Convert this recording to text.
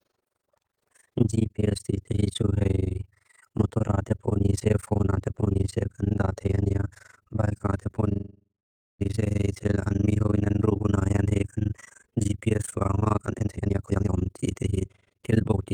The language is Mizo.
G.P.S. ti te hi tsu hei motora te poni se, phonea te poni se kan nda te ian ia, bikea te poni se hei til an mi ho i nan ru guna ian hei kan G.P.S. fa'a nga kan enti ian ia ko ian hei om ti te hi kil bo ti